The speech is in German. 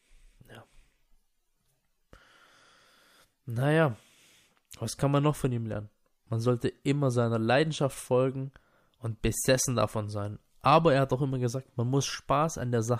Naja, was kann man noch von ihm lernen? Man sollte immer seiner Leidenschaft folgen und besessen davon sein. Aber er hat auch immer gesagt, man muss Spaß an der Sache